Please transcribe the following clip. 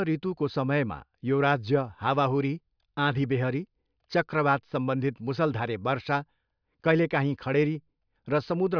ग्रीष्मऋतुको समयमा, यो राज्य हावाहुरी, आँधीबेहरी, चक्रवात सम्बन्धित मुसलधारे वर्षा, कहिलेकाहीँ खडेरी र समुद्रको